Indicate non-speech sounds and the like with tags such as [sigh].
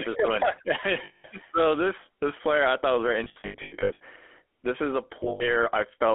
this one. [laughs] [laughs] so this this player I thought was very interesting too because this is a player I felt